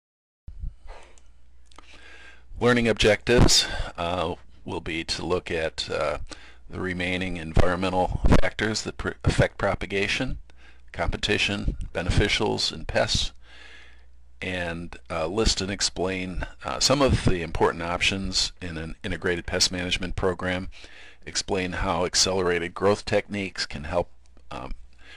field. Learning objectives uh, will be to look at uh, the remaining environmental factors that affect propagation, competition, beneficials, and pests, and uh, list and explain uh, some of the important options in an integrated pest management program explain how accelerated growth techniques can help um,